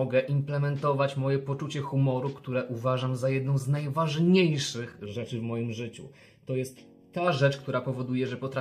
mogę implementować moje poczucie humoru, które uważam za jedną z najważniejszych rzeczy w moim życiu. To jest ta rzecz, która powoduje, że potrafi